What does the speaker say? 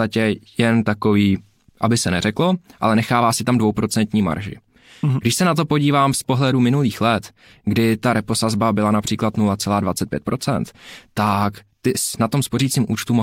podstatě jen takový, aby se neřeklo, ale nechává si tam 2% marži. Hmm. Když se na to podívám z pohledu minulých let, kdy ta reposazba byla například 0,25%, tak ty na tom spořícím účtu